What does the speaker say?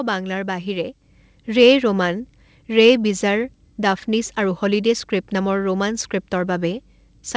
বাংলাৰ বাহিৰে Rey Roman, Rey বিজাৰ, ডাফনিছ আৰু হ'লিডে স্ক্ৰিপ্ট নামৰ ৰোমান স্ক্ৰিপ্টৰ বাবে